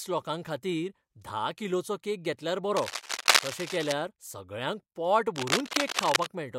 लोकां खातीर धा किलोचो केक घेतल्यार बरो. तशें केल्यार सगळ्यांक पोटभरून केक खावपाक मेळटलो.